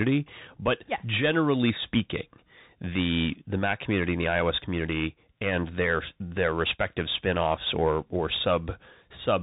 but yes. generally speaking, the the Mac community and the iOS community and their their respective spin-offs or or sub sub